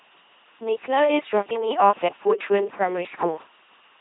Nicola IS dropping Me off At Fuchun Primary School